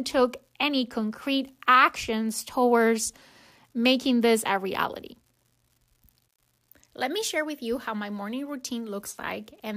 took any concrete actions towards making this a reality. Let me share with you how my morning routine looks like, and